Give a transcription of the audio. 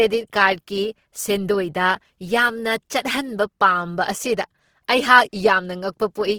Credit ꯀꯥꯔ꯭ꯗꯀꯤ ꯁꯦꯟꯗꯣꯏꯗ ꯌꯥꯝꯅ ꯆꯠꯍꯟꯕ ꯄꯥꯝꯕ ꯑꯁꯤꯗ ꯑꯩꯍꯥꯛ ꯌꯥꯝꯅ ꯉꯛꯄ ꯄꯣꯛꯏ ꯫